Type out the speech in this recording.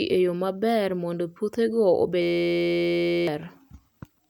e yo maber mondo puothego obed